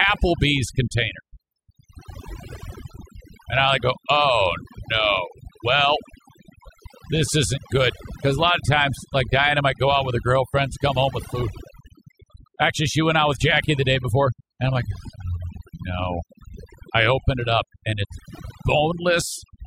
Applebee's container. And I go, oh no. Well, this isn't good. Because a lot of times, like Diana might go out with her girlfriends, come home with food. Actually, she went out with Jackie the day before. And I'm like, oh no. I open it up and it's boneless